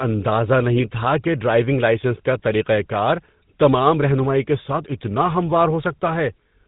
اندازہ نہیں تھا کہ ڈرائیونگ لائسنس کا طریقہ کار تمام رہنمائی کے ساتھ اتنا ہموار ہو سکتا ہے۔